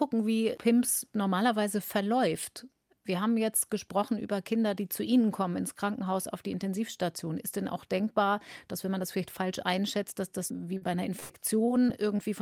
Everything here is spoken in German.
angucken, wie PIMS normalerweise verläuft, wir haben jetzt gesprochen über Kinder, die zu Ihnen kommen, ins Krankenhaus, auf die Intensivstation. Ist denn auch denkbar, dass wenn man das vielleicht falsch einschätzt, dass das wie bei einer Infektion irgendwie